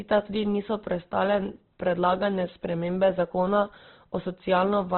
sita tudi niso prestale predlagane spremembe zakona o socialnovarstvenih